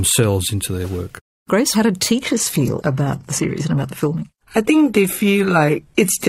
themselves into their work. Grace, how did teachers feel about the series and about the filming? I think they feel like it's their